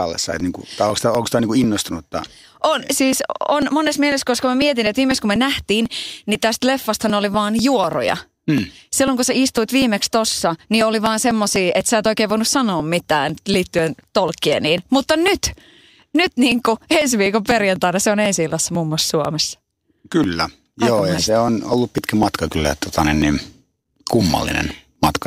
Sä että, niin kuin, tai onko tämä, onko tämä niin kuin innostunutta? On, siis on monessa mielessä, koska mä mietin, että viimeksi kun me nähtiin, niin tästä leffasta oli vaan juoroja. Mm. Silloin kun sä istuit viimeksi tossa, niin oli vaan semmosia, että sä et oikein voinut sanoa mitään liittyen tolkkieniin. Mutta nyt, nyt niin kuin ensi viikon perjantaina se on ensi muun muassa Suomessa. Kyllä, Aika joo maista. ja se on ollut pitkä matka kyllä, tota, niin, niin, kummallinen matka.